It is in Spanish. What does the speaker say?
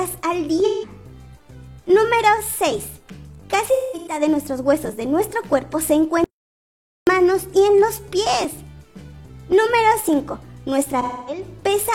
al día. Número 6. Casi la mitad de nuestros huesos de nuestro cuerpo se encuentran manos y en los pies. Número 5. Nuestra pesa